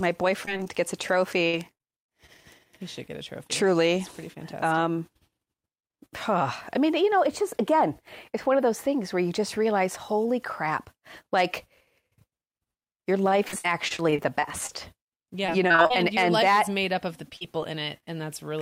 My boyfriend gets a trophy. He should get a trophy. Truly, it's pretty fantastic. Um, huh. I mean, you know, it's just again, it's one of those things where you just realize, holy crap, like your life is actually the best. Yeah, you know, and and, your and life that, is made up of the people in it, and that's really